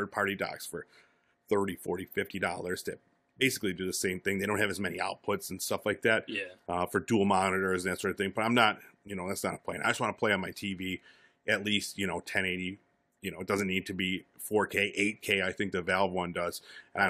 party docks for 30, 40, 50 dollars that basically do the same thing. They don't have as many outputs and stuff like that. Yeah. Uh, for dual monitors and that sort of thing. But I'm not, you know, that's not a plan. I just want to play on my TV at least, you know, 1080. You know, it doesn't need to be 4K, 8K. I think the Valve one does, and I